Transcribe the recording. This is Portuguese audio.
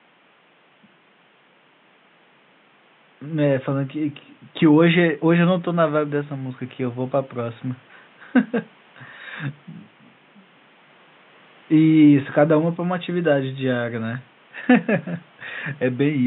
É, falando que, que, que hoje, hoje eu não tô na vibe dessa música aqui, eu vou pra próxima. E isso, cada uma pra uma atividade diária, né? É bem